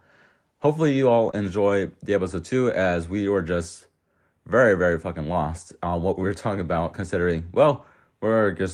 hopefully you all enjoy the episode too, as we were just very, very fucking lost on what we were talking about, considering, well, we are just